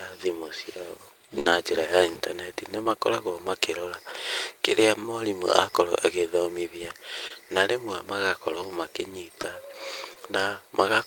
thimũ ciao na njĩra ya intaneti, nĩ makoragwo makĩrora kĩrĩa mwarimũ akorwo agĩthomithia, na rĩmwe magakorwo makĩnyita na